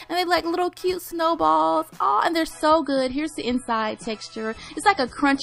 and they like little cute snowballs. Oh, and they're so good. Here's the inside texture. It's like a crunchy